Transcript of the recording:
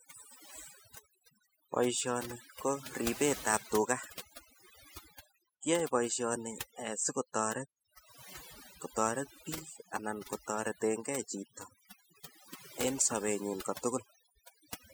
boishoni ko ribeet ab tuga, kiyoe boishoni sigotoret kotoret biik anan kotoretengee chito en sobenyin kotugul,